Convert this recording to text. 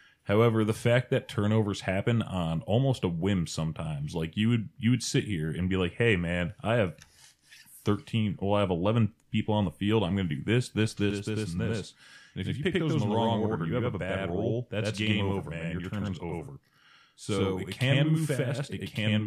However, the fact that turnovers happen on almost a whim sometimes, like you would you would sit here and be like, "Hey, man, I have 13, well, I have 11 people on the field. I'm going to do this, this, this, this, and this." And if you pick those in the wrong order and you have a bad roll, that's game over, man. Your turn's over. So it can move fast, it can move